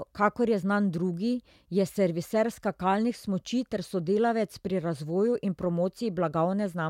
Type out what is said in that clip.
kakor je znan drugi, je serviser skakalnih smuči ter sodelavec pri razvoju in promociji blagovne